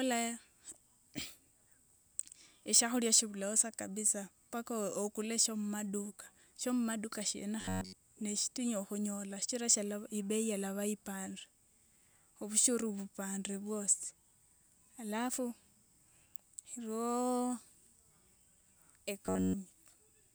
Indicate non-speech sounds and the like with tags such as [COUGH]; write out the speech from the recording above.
okhubola [NOISE] eshiakhulia shibulawosa kabisa paka okule shio mumaduka, shiomumaduka shiene khandi neshitinyu khunyola sichira shala ibei yalaba ipandire, obushuru bupandire bwosi alafu irioo economy, [NOISE]